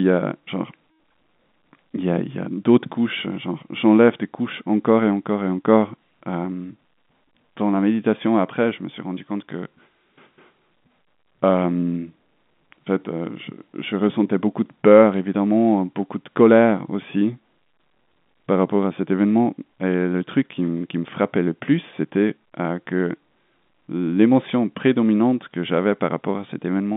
y a, genre, il y a, y a d'autres couches. Euh, genre, j'enlève des couches encore et encore et encore. Euh, dans la méditation, après, je me suis rendu compte que. Euh, en fait, je, je, ressentais beaucoup de peur, évidemment, beaucoup de colère aussi par rapport à cet événement. Et le truc qui, qui me frappait le plus, c'était que l'émotion prédominante que j'avais par rapport à cet événement,